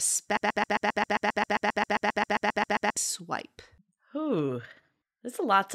respectful, swipe? Ooh, there's a lot